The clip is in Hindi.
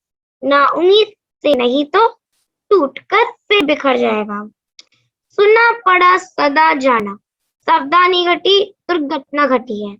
ना उम्मीद से नहीं तो टूट कर फिर बिखर जाएगा सुना पड़ा सदा जाना सावधानी घटी दुर्घटना घटी है